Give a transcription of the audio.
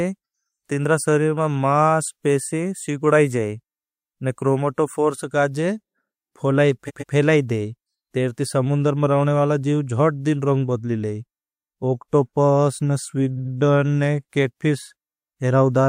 तिंद्रा सरीर मा मा स्पेशी सिकड़ाई जाए। न क्रोमाटो फोर्स का जे फेलाई देए तेरे ती समुन्दर मा राउने वाला जीव जध दिन रंग बदली लेगे। ओक्टो पर्स न स्विक्ड़ ने केट फिश एराउदारन